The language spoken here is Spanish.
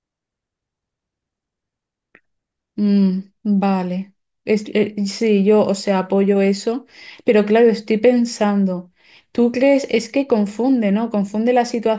Mm, vale. Es- eh, sí, yo, o sea, apoyo eso, pero claro, estoy pensando, ¿tú crees? Es que confunde, ¿no? Confunde la situación